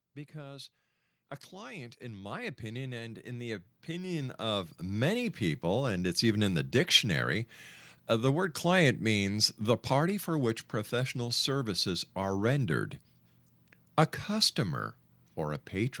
because a client, in my opinion, and in the opinion of many people, and it's even in the dictionary, uh, the word client means the party for which professional services are rendered, a customer or a patron.